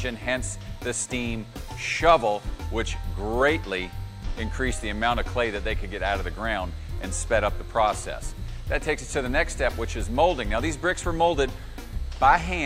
hence the steam shovel, which greatly increased the amount of clay that they could get out of the ground and sped up the process. That takes us to the next step, which is molding. Now, these bricks were molded by hand,